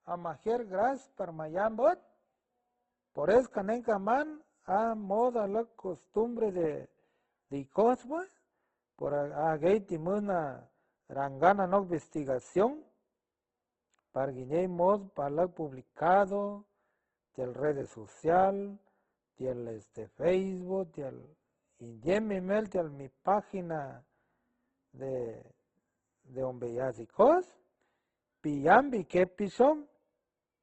amajier gras parmayan vot por eso cañejet aman and moda lok costumbre de icosmue por aguey ti mona rangan anot ivestigación paranguinier mos palac publicado ti al redes social ti al este feisbook ti alien limeydi pagina de umbeyajs ikojts piyambikepishom